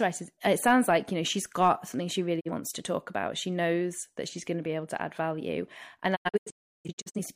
writer, it sounds like, you know, she's got something she really wants to talk about. She knows that she's going to be able to add value. And I would say to her, she just needs to